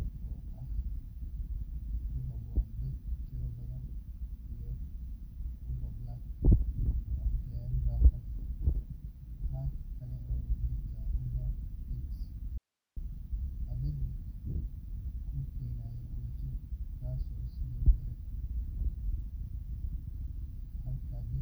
Waxa kale oo jirta Uber Eats, adeeg kuu keenaya cunto, kaasoo sidoo kale si weyn ugu faafo magaalooyin badan. Halka